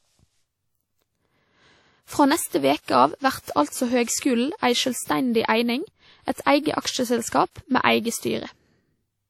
Frå neste veke av vert altså høgskulen ei sjølvstendig eining, eit eige aksjeselskap med eige styre.